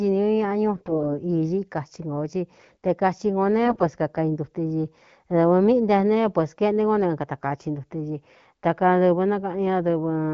nééxini ñu ñaꞌa ñunitu īñi kaxhi nō ci te kachi ngō ne pes kakai ndute ñi dɨvɨ míꞌi nteneé pues kaeꞌne ngo ne ɨn katakaci ntute i ta kadɨvɨ nákaꞌan ñadɨvɨ